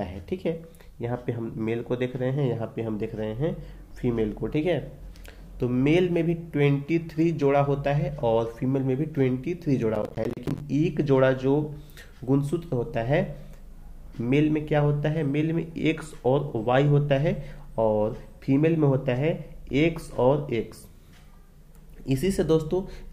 है ठीक है यहाँ पे हम मेल को देख रहे हैं यहाँ पे हम देख रहे हैं फीमेल को ठीक है तो मेल में भी ट्वेंटी थ्री जोड़ा होता है और फीमेल में भी ट्वेंटी थ्री जोड़ा होता है लेकिन एक जोड़ा जो गुणसूत्र होता है मेल में क्या होता है मेल में एक्स और वाई होता है और फीमेल में होता है एक्स और एक्स इसी से दोस्तों